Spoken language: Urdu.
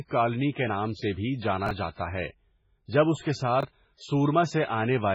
کالنی کے نام سے بھی جانا جاتا ہے جب اس کے ساتھ سورما سے آنے